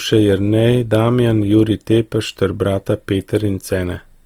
še Jernej Damjan, Jurij Tepeš ter brata Peter in Cene.